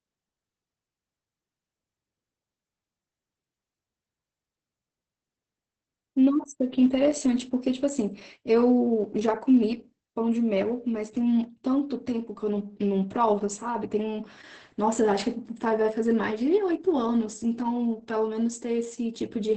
Nossa, que interessante, porque, tipo assim, eu já comi pão de mel, mas tem um tanto tempo que eu não, não provo, sabe? Tem um Nossa, eu acho que fa- vai fazer mais de oito anos, então pelo menos ter esse tipo de